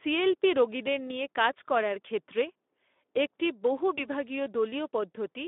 CLP রোগীদের নিয়ে কাজ করার ক্ষেত্রে একটি বহু বিভাগীয় দলীয় পদ্ধতি,